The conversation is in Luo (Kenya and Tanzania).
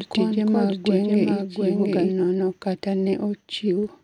kony kod tije mag gwenge ichiwo ga nono kata ne ochiw